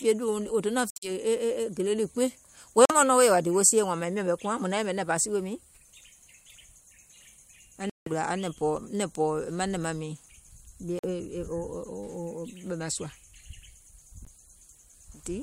donȧŋ fìyè e gèle lii gbiŋ, wò yɛmɛ̀um nɔŋ wo yèwà dìì wo sie wààŋ sɔ̀ɔ̀ maìŋ yɛ̀mɛ̀ sìwè, manɛ̀ŋ pɔ̀ɔ̀ manɛ̀ŋ maŋ miiŋ,